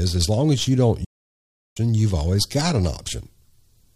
is as long as you don't option, you've always got an option.